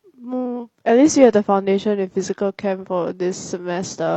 at least you had the foundation in physical chem for this semester